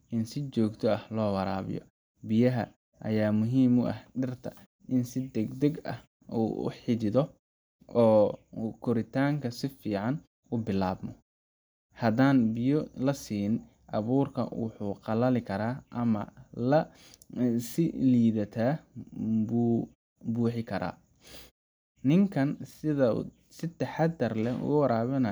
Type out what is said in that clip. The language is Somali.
in si joogto ah loo waraabiyo. Biyaha ayaa muhiim u ah in ay dhirta si degdeg ah u xididdo oo koritaanka si fiican u bilaabmo. Haddaan biyo la siin, abuurka wuu qalali karaa ama si liidata buu u bixi karaa. Ninkan sida uu si taxaddar leh u waraabinayo